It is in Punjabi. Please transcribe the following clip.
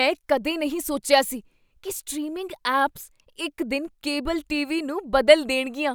ਮੈਂ ਕਦੇ ਨਹੀਂ ਸੋਚਿਆ ਸੀ ਕੀ ਸਟ੍ਰੀਮਿੰਗ ਐਪਸ ਇੱਕ ਦਿਨ ਕੇਬਲ ਟੀਵੀ ਨੂੰ ਬਦਲ ਦੇਣਗੀਆਂ।